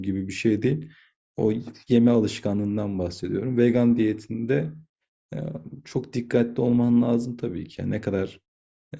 gibi bir şey değil. O yeme alışkanlığından bahsediyorum. Vegan diyetinde e, çok dikkatli olman lazım tabii ki. Yani ne kadar e,